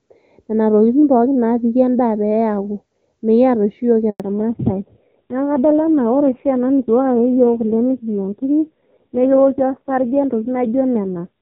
nena tokitin oshi pookin napiki endaa peyie eaku. Mikiata oshiiyiook kira irmaasae. Niaku kadol ena ore oshi naa nikiok ake yiook kule , nkiri, neoki osarge ntokitin naijo nena,